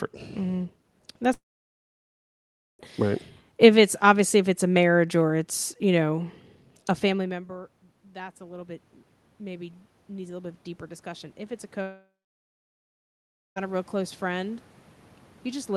Mm-hmm. That's Right. If it's obviously if it's a marriage or it's you know a family member, that's a little bit maybe needs a little bit deeper discussion. If it's a a real close friend, you just